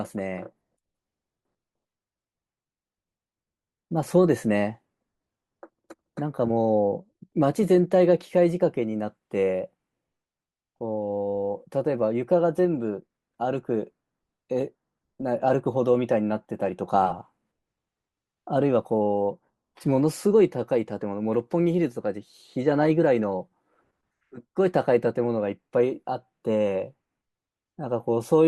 ますね。まあそうですね。なんかもう、街全体が機械仕掛けになって、こう、例えば床が全部歩く、え、な、歩く歩道みたいになってたりとか、あるいはこう、ものすごい高い建物、もう六本木ヒルズとかで比じゃないぐらいの、すっごい高い建物がいっぱいあって、なんかこう、そう